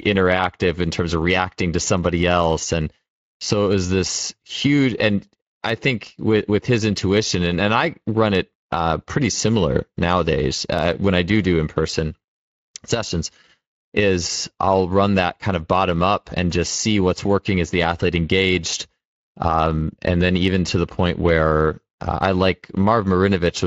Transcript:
interactive in terms of reacting to somebody else. And so it was this huge. And I think with with his intuition and and I run it uh, pretty similar nowadays uh, when I do do in person sessions is I'll run that kind of bottom up and just see what's working is the athlete engaged um, and then even to the point where uh, I like Marv Marinovich